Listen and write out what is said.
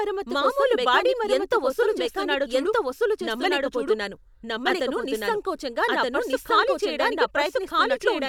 మామూలు బాడీ మరమ్మతు కోసం మెకానిక్ ఎంత వసూలు చేస్తున్నాడో చూడు, నమ్మలేకపోతున్నాను! అతను నిస్సంకోచంగా నా పర్సు ఖాళీ చేయడానికి